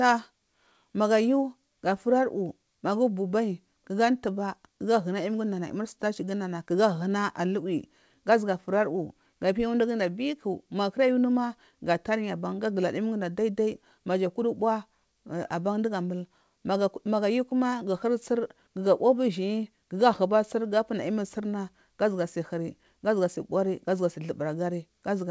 ata magu ayu ga afuri aruwu gu bubayi gu buba ga ahina iyimi ginda ga ahuna aluwi gu zuwa firi ar uwu ga piya unu gunda biku magu kara yu unuma ga piya yi abara ga gilari iyimi ginda maja kura ubuwa aba a dugu amulu magu ayu kuma gu ahiri tsir gu buba ga huba ga puna iyimin tsirna ga zuwa buwari guzuwa duburi